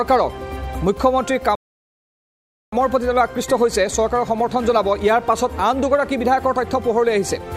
চৰকাৰক মুখ্যমন্ত্ৰী কামৰ প্ৰতি তেওঁলোকে আকৃষ্ট হৈছে চৰকাৰক সমৰ্থন জনাব ইয়াৰ পাছত আন দুগৰাকী বিধায়কৰ তথ্য পোহৰলৈ আহিছে